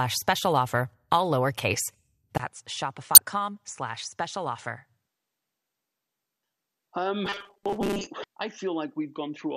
special offer, all lowercase. That's shopify.com slash special offer. Um, well, we, I feel like we've gone through